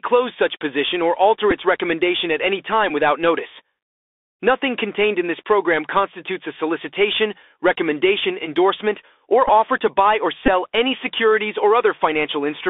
close such position or alter its recommendation at any time without notice. Nothing contained in this program constitutes a solicitation, recommendation, endorsement, or offer to buy or sell any securities or other financial instruments